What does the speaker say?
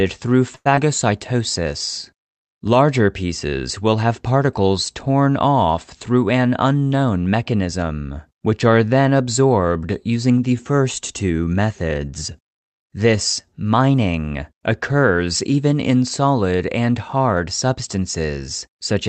through phagocytosis. Larger pieces will have particles torn off through an unknown mechanism, which are then absorbed using the first two methods. This mining occurs even in solid and hard substances, such